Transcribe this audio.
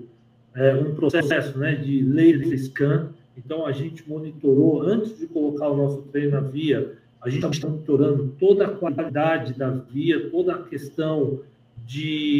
é, um processo né, de laser scan. Então, a gente monitorou, antes de colocar o nosso trem na via, a gente está monitorando toda a qualidade da via, toda a questão de,